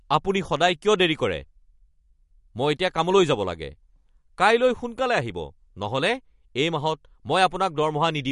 আপুনি সদায় কিয় দেৰি কৰে? মই এতিয়া কামলৈ যাব লাগে! কাইলৈ সোনকালে আহিব নহ'লে এই মাহত মই আপোনাক দৰমহা